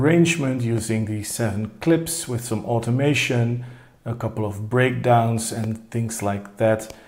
arrangement using the seven clips with some automation, a couple of breakdowns and things like that.